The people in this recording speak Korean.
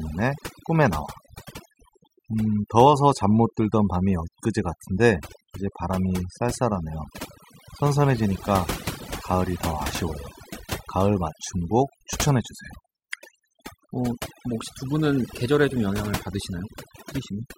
꿈에 나와. 음, 더워서 잠 못 들던 밤이 엊그제 같은데 이제 바람이 쌀쌀하네요. 선선해지니까 가을이 더 아쉬워요. 가을 맞춤곡 추천해 주세요. 어, 뭐 혹시 두 분은 계절에 좀 영향을 받으시나요? 후디 씨는?